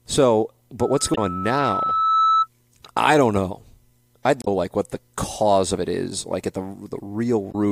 So, but what's going on now? I don't know. I'd like what the cause of it is, like at the the real root